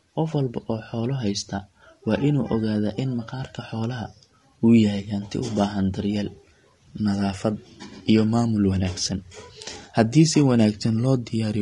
Qof walba oo xoolo haysta waa inuu ogaadaa in maqaarka xoolaha uu yahay hanti u baahan daryeel, nadaafad iyo maamul wanaagsan. Haddii si wanaagsan loo diyaariyo